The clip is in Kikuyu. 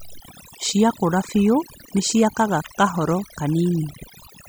Ciakũra biũ, nĩ ciakaga kahoro kanini